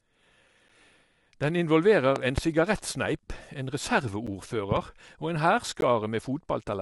Den involverer en sigarettsneip, en reserveordfører og en hærskare med fotballtalenter.